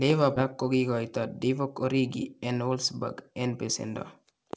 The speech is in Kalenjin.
Liverpool koraa kokikoitoo Divock Origi en Wolfsburg en besendoo